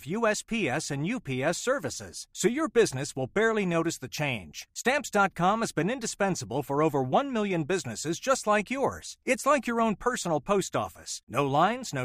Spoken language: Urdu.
use like you round office no line